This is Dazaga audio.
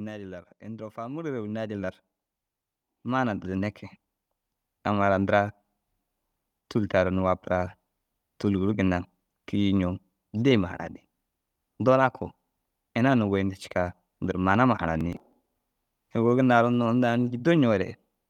bênne jilla ru ini duro fahamurugire bênnaa jilla ru maana didinne kege. Amma ara ndiraa tûlda ara unnu wapuraa tûl guru ginna kîyuwii ncoo dii huma haranii. Doonaa koo? Ina unnu goyindii cikaa duro maana huma hananii. Ini guru ginna ru unnu inda aŋ jîdo ncoore